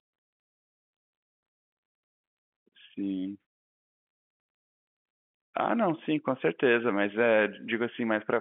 sim. Ah, não, sim, com certeza, mas é, digo assim, mas para